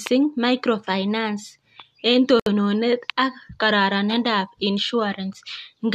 mising microfinance eng tononet ak kororonindab insurance